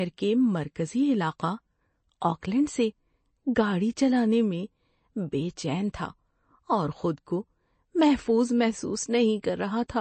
کے مرکزی علاقہ آکلینڈ سے گاڑی چلانے میں بے چین تھا اور خود کو محفوظ محسوس نہیں کر رہا تھا۔